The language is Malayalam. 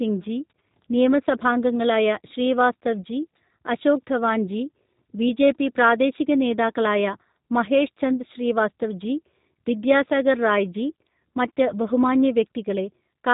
സിംങ് ജി, നിയമസഭാംഗങ്ങളായ ശ്രീവാസ്തവ് ജി, അശോക് ധവാന്‍ ജി, ബിജെപി പ്രാദേശിക നേതാക്കളായ മഹേഷ്ഛന്ദ് ശ്രീ വാസ്തവ് ജി, വിദ്യാസാഗര്‍ റായ് ജി, മറ്റ് ബഹുമാന്യ വ്യക്തികളെ,